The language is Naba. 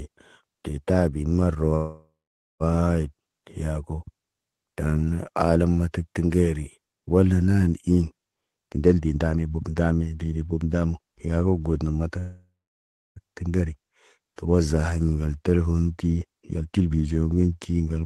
De taabi marawaayit yako. Daan na alam na təktə ŋgeri, wola naani iɲ. Tindel dee na bobna, ndaani dee di bob ndamo, yaago gə got na matak tə ŋgeri. Tə wozahiɲ ŋgal telefoŋg ti, yeltibi zegon ti ŋgal